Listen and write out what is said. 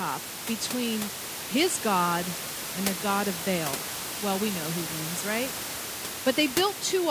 between his God and the God of Baal. Well, we know who wins, right? But they built two